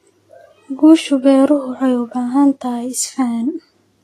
Guusha beeruhu waxay u baahan tahay isfaham.